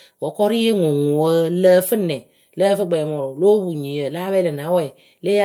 wǝ́ kɔrɩye ŋwɨŋwɨ wǝǝ lǝǝ fɨ nɛ lǝ́ǝ fɨ kpɛɛmʊrʊ lóo pu nyii láa pɛɛlɩ na wɛ, lée yee